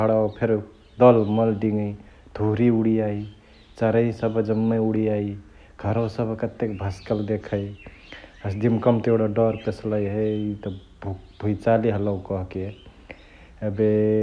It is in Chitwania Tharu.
पह्डवा फेरी दलमल डिङै, धुरी उड्याइ, चारई सभ जम्मा उड्याई, घरवा सभ कतेक भस्कल देखै । हसे दिमकावामा त एगुडा डर पेस्लई हे इ त भुइचाले हलौ कहके, एबे